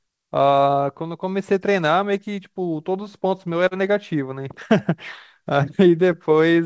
ah, quando eu comecei a treinar, meio que tipo, todos os pontos meus eram negativos, né? Aí depois